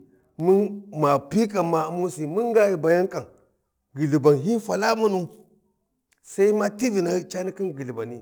mun ma pi ƙan ma ummusi, mun ga ghi ghun bayan ƙan ghulban hyi fala muna. Sai ma ti vinahyi cani khin ghulbani